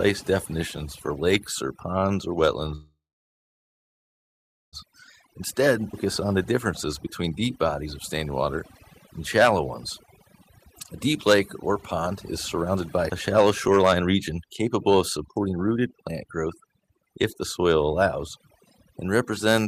definitions for lakes or ponds or wetlands. Instead, focus on the differences between deep bodies of standing water and shallow ones. A deep lake or pond is surrounded by a shallow shoreline region capable of supporting rooted plant growth, if the soil allows, and represents